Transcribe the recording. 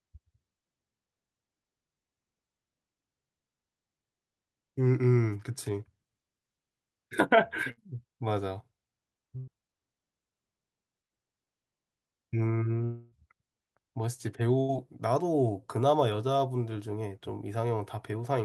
음, 음, 그치. 맞아. 음, 멋있지. 배우, 나도 그나마 여자분들 중에 좀 이상형은 다 배우상인